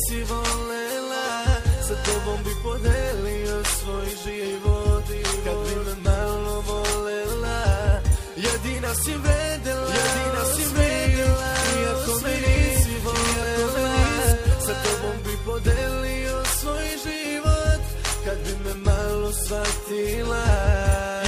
volela Sa tobom bi podelio svoj život Kad bi me malo volela Jedina si vredila od svih Iako me nisi volela Sa tobom bi podelio svoj život Kad bi me malo shvatila